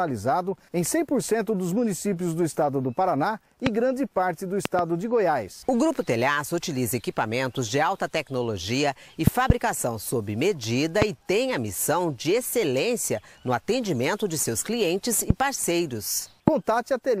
personalizado em 100% dos municípios do estado do Paraná e grande parte do estado de Goiás. O Grupo Telhaço utiliza equipamentos de alta tecnologia e fabricação sob medida e tem a missão de excelência no atendimento de seus clientes e parceiros. Contate a